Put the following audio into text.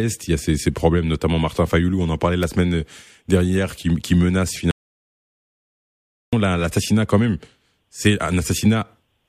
l'Est, il y a ces, ces problèmes, notamment Martin Fayoulou, on en parlait la semaine derrière qui, menace finalement Là, l'assassinat quand même, c'est un assassinat